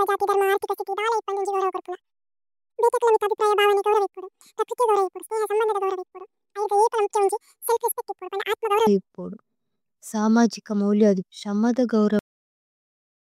ജതി, ധര്മ, ആര്തിക, സിതി, ധല ഇപ്പന്ദ। ഉന്ജി ഗൌരവ ഗൌര്പുന ഭേതി അക്കല മിതു അബിപ്രയ। ഭവനേ ഗൌരവ ഇപ്പോദു പ്രക്രിതിയ ഗൌരവ ഇപ്പോദു। സ്നേഹ സമ്ബന്ദദ ഗൌരവ ഇപ്പോദു ഐരുദ യേ പല। ഉന്ജി സേല്ഫ് രേസ്പേച്ത് ഇപ്പോദു പന്ന ആത്മ ഗൌരവ। ഇപ്പോദു സമജിക മൌലിയദിപ് ശമദ ഗൌരവ।